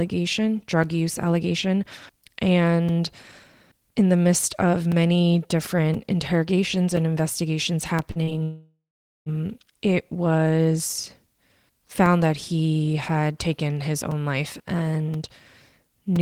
allegation, drug use allegation, and in the midst of many different interrogations and investigations happening, um, it was found that he had taken his own life and